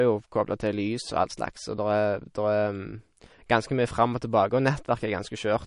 jo kobla til lys og allslags, og der er der er ganske mye fram og tilbake, og nettverket er ganske skjørt.